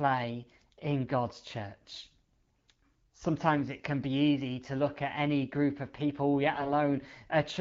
play in God's church sometimes it can be easy to look at any group of people, yet alone a